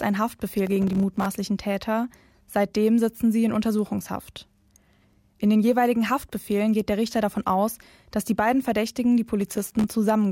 einen Haftbefehl gegen die mutmaßlichen Täter. Seitdem sitzen sie in Untersuchungshaft. In den jeweiligen Haftbefehlen geht der Richter davon aus, dass die beiden Verdächtigen die Polizisten zusammen